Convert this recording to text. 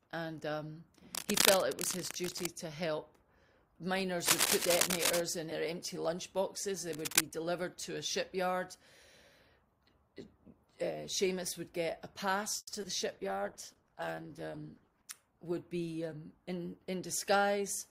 And um, he felt it was his duty to help. Miners would put detonators in their empty lunch boxes, they would be delivered to a shipyard. Uh, Seamus would get a pass to the shipyard, and um, would be um, in in disguise